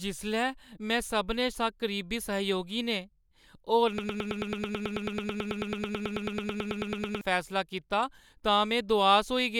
जिसलै मेरे सभनें शा करीबी सैहयोगी ने होरनें फैसला कीता तां में दुआस होई